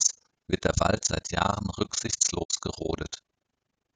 wird der Wald seit Jahren rücksichtslos gerodet.